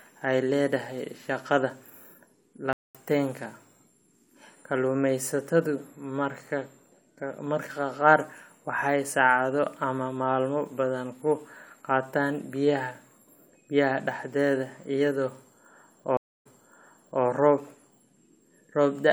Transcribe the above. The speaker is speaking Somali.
ay leedahay shaqada lafteeda. Kalluumeysatadu mararka qaar waxay saacado ama maalmo badan ku qaataan biyaha dhexdeeda iyadoo roob,